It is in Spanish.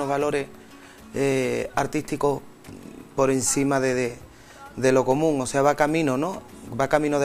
valores eh, artísticos por encima de, lo común, o sea, va camino, ¿no? Va camino de